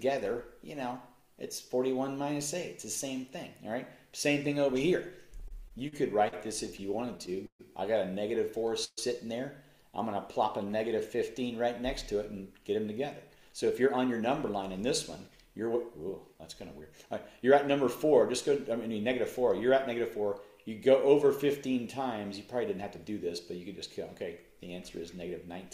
together. You know, it's 41 minus 8. It's the same thing, all right? Same thing over here. You could write this if you wanted to. I got a negative 4 sitting there I'm going to plop a negative 15 right next to it and get them together. So if you're on your number line in this one, you're ooh, that's kind of weird. Right, you're at number four. Just go. I mean, negative four. You're at negative four. You go over 15 times. You probably didn't have to do this, but you could just kill. Okay, the answer is negative 19.